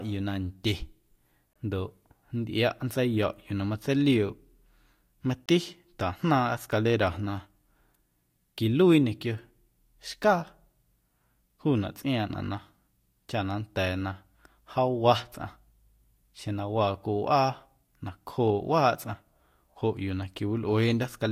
yuu na nndye ndoꞌ nntꞌiaꞌ nntseiyo̱ꞌ yuu na matseiliooꞌ mati tajnaaⁿꞌa scalera na quiluii ñequio xcaa juunaꞌ tsꞌiaaⁿꞌnaꞌ na chaꞌ na nnda̱a̱ na jaawa tsꞌaⁿ xeⁿ na waa cwii wꞌaa nacjooꞌ waaꞌ tsꞌaⁿ joꞌ yuu na quiwilꞌueeꞌndyo̱